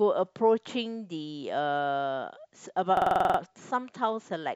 go approaching the uh about some town